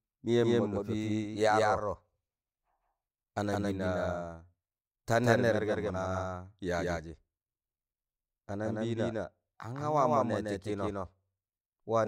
mịyẹm mọ ɗọpị yaarro anambịịna tanẹr mẹrgẹm mọna yaajị anambịịna an ga waam mọnẹ tịkịnọ